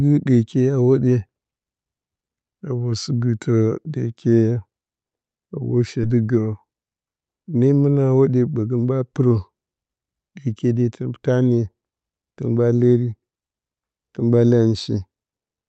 gɨr ɗyeke a hwoɗe a vaturnr shi gɨrtaturn hɨne mɨna hwoɗe ɓaturngɨn ɓa pɨraturn ɗyeke de ta ne turnn ɓa leri turnriba leyaturn hɨn shi